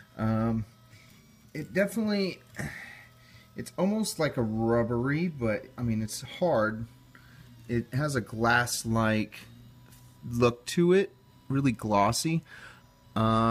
Um, it definitely, it's almost like a rubbery, but I mean it's hard. It has a glass-like look to it, really glossy. Um,